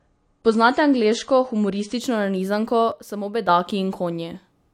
Poznate angleško humoristično nanizanko Samo bedaki in konji?